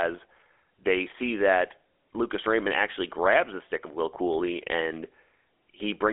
as they see that Lucas Raymond actually grabs the stick of Will Cuylle and he brings